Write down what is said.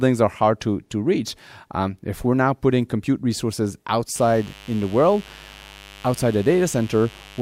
buildings are hard to to reach. Um, if we're now putting compute resources outside in the world, outside a data center,